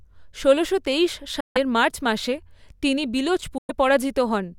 ষোলোশো তেইশ সালের মার্চ মাসে তিনি বিলোচপুরে পরাজিত হন।